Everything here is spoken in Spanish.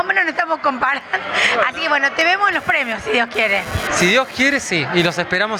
o menos nos estamos comparando. Así que bueno, te vemos en los premios, si Dios quiere. Si Dios quiere, sí. Y los esperamos